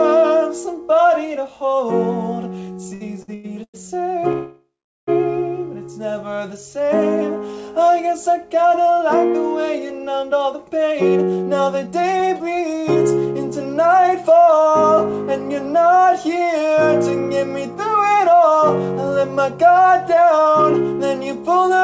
have, somebody to hold. It's easy to say, but it's never the same. I guess I kinda like the way you know and all the pain. Now the day bleeds into nightfall, and you're not here to get me through it all. I let my guard down, then you pull the